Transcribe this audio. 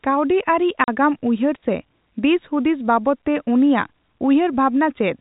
ᱠᱟᱹᱣᱰᱤᱟᱹᱨᱤ ᱟᱜᱟᱢ ᱩᱭᱦᱟᱹᱨ ᱥᱮ ᱫᱤᱥᱦᱩᱫᱤᱥ ᱵᱟᱵᱚᱛᱼᱛᱮ ᱩᱱᱤᱭᱟᱜᱼᱟ ᱩᱭᱦᱟᱹᱨ ᱵᱷᱟᱵᱚᱱᱟ ᱪᱮᱫ ?